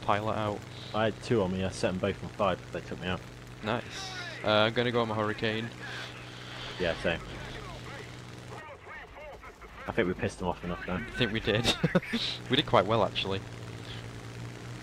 pilot out. I had two on me. I set them both on fire, but they took me out. Nice. Uh, I'm gonna go on my Hurricane. Yeah, same. I think we pissed them off enough though. I think we did. we did quite well, actually.